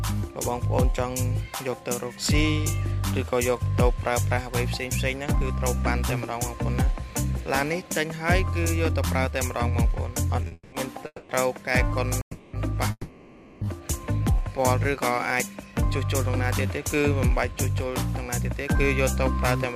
បើបងប្អូនចង់យកទៅរកស៊ីឬក៏យកទៅប្រើប្រាស់អ្វីផ្សេងផ្សេងហ្នឹងគឺត្រូវបានតែម្ដងបងប្អូនណាឡាននេះចេញហើយគឺយកទៅប្រើតែម្ដងបងប្អូនអត់មានត្រូវកែកុនប៉ះពាល់ឬក៏អាចជួសជុលទាំងណាទៀតទេ គឺមិនបាច់ជួសជុលទាំងណាទៀតទេគឺយកទៅប្រើតែម